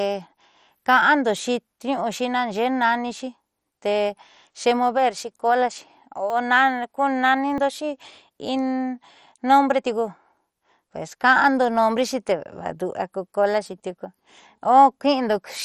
ka'andoxi tniu'uxi nanxeé nanixi te xe maverxi colaxi o kuuña'andoxi in nombre tiuku ka'ado nombrexi vaa du'ua ku kolaxi tiuku o ki'indo